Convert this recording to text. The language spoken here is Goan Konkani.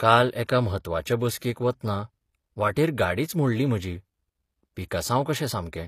काल एका म्हत्वाचे बसकेक वतना वाटेर गाडीच मोडली म्हजी. पिकासांव कशें सामकें.